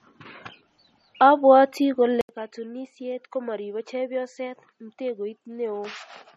Abwati kole katunisiet komoribe chepyoset, mtegoit neo.